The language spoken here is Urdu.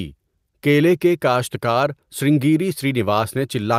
کیلے کے کاشت کار سرنگیری سرینیواس نے چِلّا